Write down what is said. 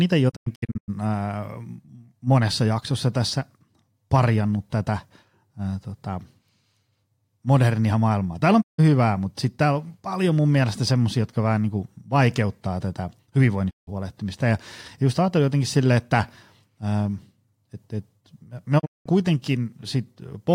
itse jotenkin äh, monessa jaksossa tässä parjannut tätä äh, tota, modernia maailmaa. Täällä on hyvää, mutta sitten täällä on paljon mun mielestä semmoisia, jotka vähän niin kuin vaikeuttaa tätä hyvinvoinnista huolehtimista. Ja just ajattelin jotenkin silleen, että äh, et, et, me ollaan kuitenkin sit